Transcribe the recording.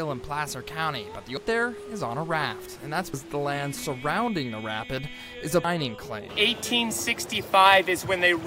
in Placer County, but the get there is on a raft, and that's because the land surrounding the rapid is a mining claim. 1865 is when they